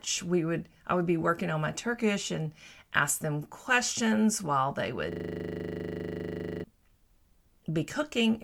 We would I would be working on my Turkish and ask them questions while they would be cooking.